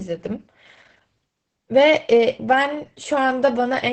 izledim. Ve e, ben şu anda bana en